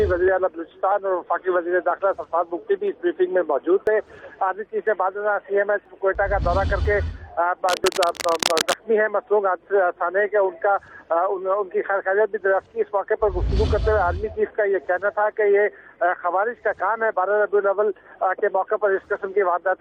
दी वजी अला बलुचिस्तान और वफाकी वजी दाखिला सफाद मुफ्ती भी इस ब्रीफिंग में मौजूद थे आर्मी चीफ ने बाद में सी एम एच क्वेटा का दौरा करके जो जख्मी है मसलूम थाने के उनका उन, उनकी खैरियत भी दरअसल की इस मौके पर गुफ्तु करते हुए आर्मी चीफ का ये कहना था कि ये खबारिश का काम है बारह रबी अवल के मौके पर इस किस्म की वारदातें